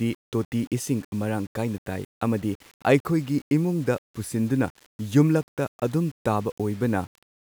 ꯇꯣꯇꯤ ꯏꯁꯤꯡ ꯃꯔꯥꯡ ꯀꯥꯏꯅ ꯇꯥꯏ꯫ ꯑꯃꯗꯤ ꯑꯩꯈꯣꯏꯒꯤ ꯏꯃꯨꯡꯗ ꯄꯨꯁꯤꯟꯗꯨꯅ ꯌꯨꯝꯂꯛꯇ ꯑꯗꯨꯝ ꯇꯥꯕ ꯑꯣꯏꯕꯅ